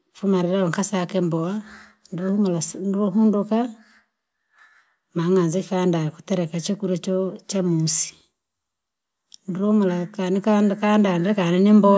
ufuma rira ukasake mboa ndri humura si- ndruhunduka maa ng'anze fyanda kutereka chakurya choo chamusi. Ndru humura kani nikanda kanda kanda ndrakali ni mboa,